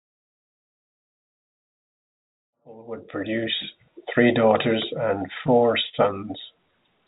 The couple would produce three daughters and four sons.